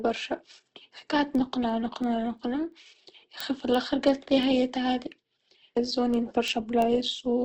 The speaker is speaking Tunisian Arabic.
يرشا، قعدت نقنع نقنع خي في لاخر قاتلي هيا تعالي، هزوني برشا بلايص و